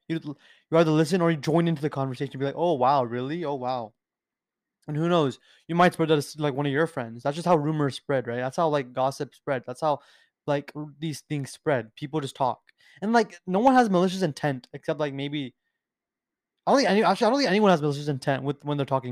you you either listen or you join into the conversation. Be like, oh wow, really? Oh wow. And who knows? You might spread that to like one of your friends. That's just how rumors spread, right? That's how like gossip spread. That's how like these things spread. People just talk, and like no one has malicious intent except like maybe I don't think any, actually I don't think anyone has malicious intent with when they're talking